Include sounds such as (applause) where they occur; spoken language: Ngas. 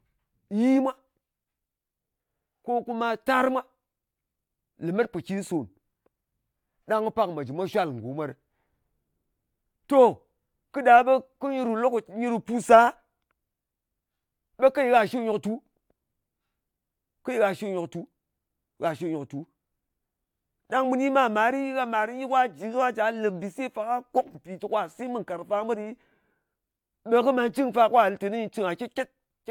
(noise) yi mwa, ko kuma tar mwa lemet pokin sòn, ɗang ko pak ɓe mwa jɨ mwa shwal ngo mwa ɗɨ. To, kɨ ɗa ɓe ko nyɨ ru loko, nyɨ ru pus sa ɓe kei, gha shwe nyoktu. Gha shwe nyòktu. Ɗang mu ni mar-marɨ, gha màr nyi, kwa ja lè mbìse fa, kwa kòk mpìte kwa sem kɨ nkàrng fa mwa ɗɨ, ɓe kɨ man cɨng fa kwa lɨ teni cɨng gha ket-ket,